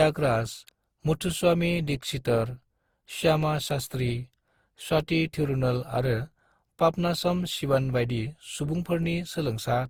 त्यागराज, मुथुस्वामी दीक्षितर, श्यामा शास्त्री, स्वाति थिरूनल आरो पापनासम सिवन बायदि सुबुंफोरनि सोलोंसा